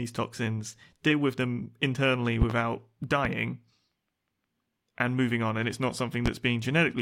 these toxins, deal with them internally without dying, and moving on. And it's not something that's being genetically